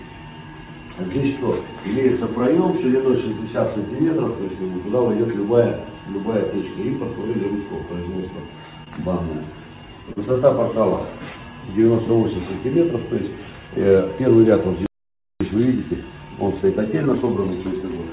здесь что? Имеется проем шириной 60 сантиметров, то есть куда войдет любая, любая печка импортного или русского производства банная. Высота портала 98 сантиметров, то есть э, первый ряд вот здесь вы видите, он стоит отдельно собранный, то есть он